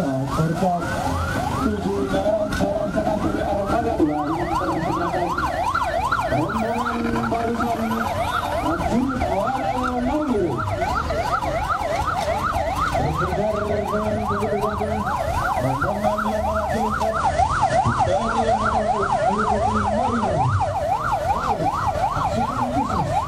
berpot tujuh dalam seorang Sena Sri arah rombongan barusan maju orang Mamiri bersegar dengan tujuh rombongan